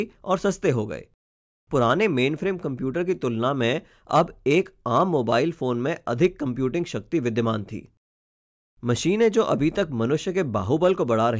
और सस्ते हो गए पुराने मेनफ्रेम कंप्यूटर की तुलना में अब एक आम मोबाइल फोन में अधिक कंप्यूटिंग शक्ति विद्यमान थी मशीनें जो अभी तक मनुष्य के बाहुबल को बढ़ा